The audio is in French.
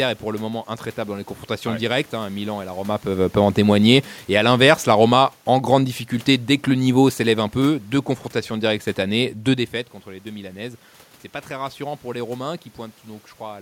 est pour le moment intraitable dans les confrontations directes. Hein. Milan et la Roma peuvent, peuvent en témoigner. Et à l'inverse, la Roma en grande difficulté dès que le niveau s'élève un peu. Deux confrontations directes cette année, deux défaites contre les deux Milanaises. C'est pas très rassurant pour les Romains qui pointent donc, je crois,